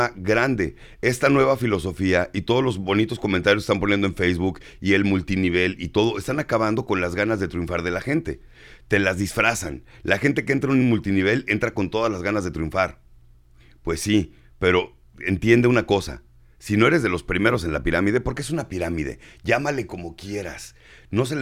grande. Esta nueva filosofía y todos los bonitos comentarios que están poniendo en Facebook y el multinivel y todo, están acabando con las ganas de triunfar de la gente. Te las disfrazan. La gente que entra en un multinivel entra con todas las ganas de triunfar. Pues sí, pero entiende una cosa. Si no eres de los primeros en la pirámide, porque es una pirámide, llámale como quieras. No se le